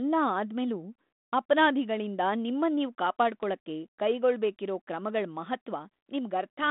ಆದ್ಮೇಲೂ ಅಪರಾಧಿಗಳಿಂದ ನಿಮ್ಮನ್ ನೀವ್ ಕಾಪಾಡ್ಕೊಳಕ್ಕೆ ಕೈಗೊಳ್ಬೇಕಿರೋ ಕ್ರಮಗಳ್‌ ಮಹತ್ತ್ವ ನಿಮ್ಗರ್ಥ